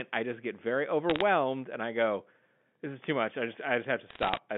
I just get very overwhelmed, and I go, "This is too much. I just, I just have to stop. I